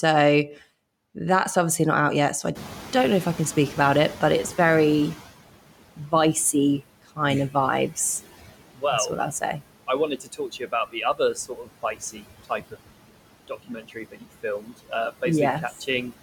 so that's obviously not out yet. So I don't know if I can speak about it, but it's very vicey kind of vibes. Well, that's all I'll say. I wanted to talk to you about the other sort of vicey type of documentary that you filmed, uh, basically yes. catching,